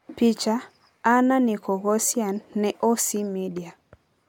Picha: Anna Nikoghosyan ne OC Media.